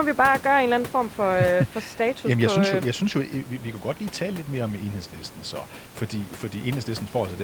vi bare gøre en eller anden form for, øh, for status. Jamen, jeg, på, synes jo, øh, jeg synes jo, vi, vi kunne godt lige tale lidt mere om enhedslisten så, fordi, fordi enhedslisten får så altså det